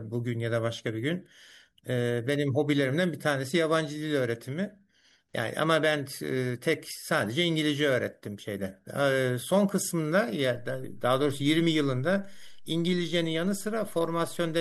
bugün ya da başka bir gün. E, Benim hobilerimden bir tanesi yabancı dil öğretimi. Yani ama ben e, tek sadece İngilizce öğrettim şeyde. E, Son kısmında ya da- daha doğrusu 20 yılında İngilizcenin yanı sıra formasyon